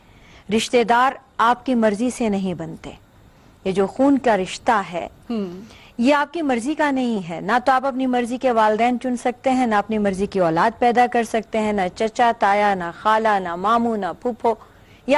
रिश्तेदार आपकी मर्जी से नहीं बनते ये जो खून का रिश्ता है हम्म। ये आपकी मर्जी का नहीं है ना तो आप अपनी मर्जी के वालदेन चुन सकते हैं ना अपनी मर्जी की औलाद पैदा कर सकते हैं ना चचा ताया ना खाला ना मामू ना फूफो ये